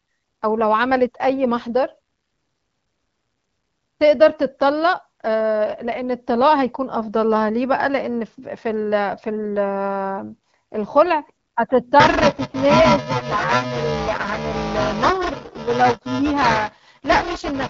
أو لو عملت أي محضر تقدر تتطلق آه، لان الطلاق هيكون افضل لها ليه بقى لان ف- في ال في ال الخلع هتضطر تتنازل عن ال عن المهر ولو في ليها لا مش النفقه